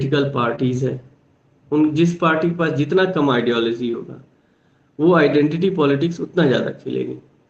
political parties है उन जिस पार्टी के पास जितना कम आइडियोलॉजी होगा वो आइडेंटिटी पॉलिटिक्स उतना ज़्यादा खेलेगी